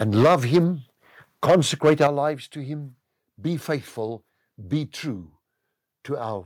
and love Him, consecrate our lives to Him, be faithful, be true to our